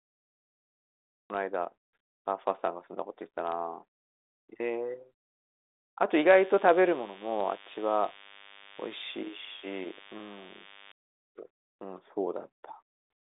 の間、サーファーさんがそんなこと言ってたな。えー、あと意外と食べるものもあっちは美味しいし、うん、うん、そうだった。